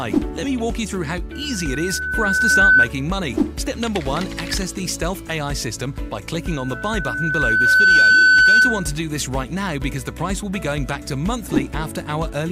Let me walk you through how easy it is for us to start making money. Step number one access the Stealth AI system by clicking on the buy button below this video. You're going to want to do this right now because the price will be going back to monthly after our early